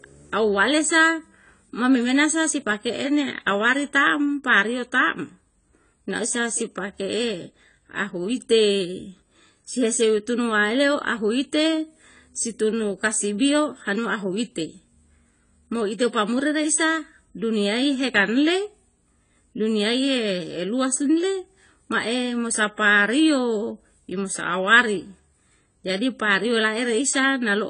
awalesa ma memena sa si pake ene aware tam, pariyo tam, naisa si pake e ahuite sei si hutun waeleo ahuite si tunu kasibi yo han ahuite, mo ite pamuri reisa duniyai hekan li le, duniyai ye eluas ini le, ma'e mo sapariyo umusa awari jadi pario la'ere isa nalo'o